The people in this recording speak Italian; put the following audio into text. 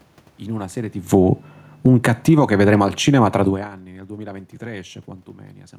in una serie tv un cattivo che vedremo al cinema tra due anni, nel 2023 esce Quantumania se